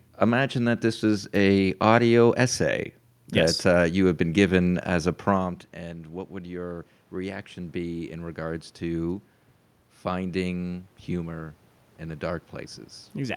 imagine that this is a audio essay yes. that uh, you have been given as a prompt, and what would your reaction be in regards to finding humor in the dark places? Exactly.